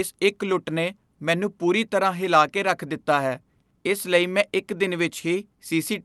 ਇਸ ਇੱਕ ਲੁੱਟ ਨੇ ਮੈਨੂੰ ਪੂਰੀ ਤਰ੍ਹਾਂ ਹਿਲਾ ਕੇ ਰੱਖ ਦਿੱਤਾ ਹੈ, ਇਸ ਲਈ ਮੈਂ ਇੱਕ ਦਿਨ ਵਿੱਚ ਹੀ ਸੀ.ਸੀ.ਟੀ.ਵੀ.